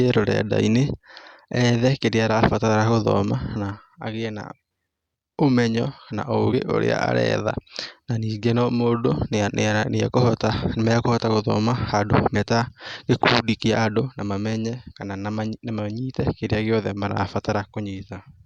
rũrendainĩ ethe kĩrĩa arabatara gũthoma na agĩe na ũmenyo ũgĩ ũrĩa aretha ningĩ mũndũ nĩekuhota gũthoma handũ metagĩkundi kĩa andũ mamenye kana manyite kĩrĩa gĩothe marabatara kũnyita